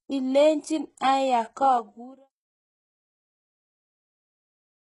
Lechin aya koguron anan kopirwo simo.